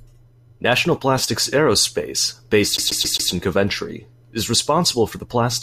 National Plastics Aerospace based in Coventry, is responsible for the plastic